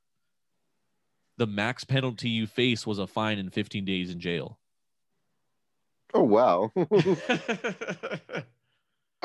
the max penalty you face was a fine and 15 days in jail oh wow